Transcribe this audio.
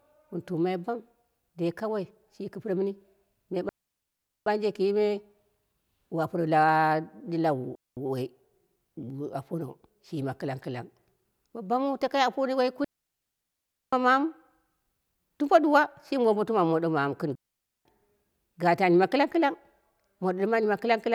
wun tumai bam dei kawoi shi kɨpre mɨni me ɓanje kime wu apre la ɗilawui woi apono shi yima kɨlang kɨlang bo bam mɨu takai aponoi woi kurei manu dumbo duwa shini wombotuma modo mamu gɨn gati an yima kɨlakɨlan modo ɗɨm an yima kɨlakɨlan